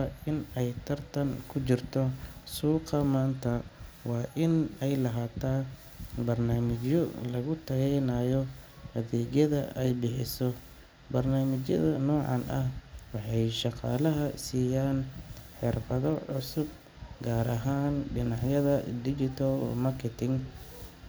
inay tartan ku jirto suuqa maanta waa in ay lahaataa barnaamijyo lagu tayeynayo adeegyada ay bixiso. Barnaamijyada noocan ah waxay shaqaalaha siiyaan xirfado cusub, gaar ahaan dhinacyada digital marketing,